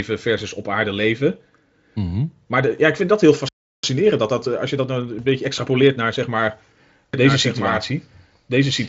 versus op aarde leven. Mhm. Maar de, ja, ik vind dat heel fascinerend, dat dat, eh, als je dat nou een beetje extrapoleert naar, zeg maar, deze situatie.